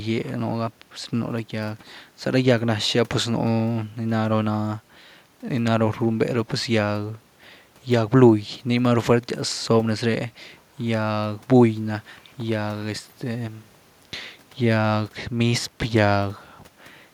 gyéh, nú ra gýag, zá ra gýag nax ah pues nú ni náru na, ni na ru runbé pues gýag bluy ni ná ni maru fuertyas zob nez réh, gyag buy nah, gyag, este gyag mizpr, gýag-